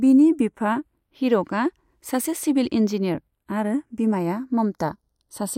बिनि बिफा, हीरकआ सासे सिभिल इन्जीनियार आरो बिमाया ममता, सासे